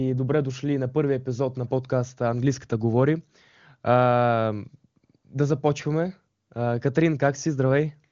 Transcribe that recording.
добре дошли на първи епизод на подкаста Английската говори. А, да започваме. А, Катрин, как си? Здравей!